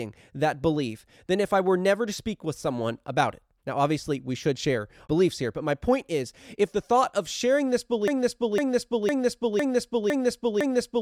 that belief than if I were never to speak with someone about it. Now, obviously, we should share beliefs here, but my point is if the thought of sharing this belief